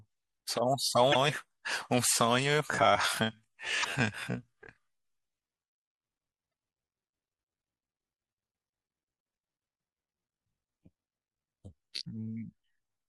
só um, só sonho, um sonho e o carro.